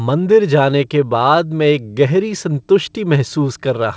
मंदिर जाने के बाद मैं एक गहरी संतुष्टि महसूस कर रहा